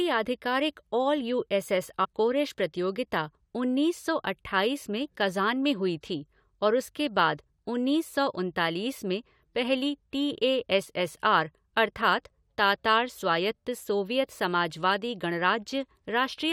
आधिकारिक all U S S कोरेश प्रतियोगिता उन्नीस सौ अट्ठाईस में कज़ान में हुई थी और उसके बाद उन्नीस सौ उनतालीस में पहली T A S S R अर्थात् तातार स्वायत्त सोवियत समाजवादी गणराज्य राष्ट्रीय